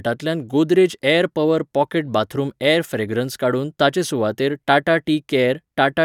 कार्टांतल्यान Godrej air power pocket bathroom air fragrance काडून ताचे सुवातेर टाटा टी कॅर, टाटा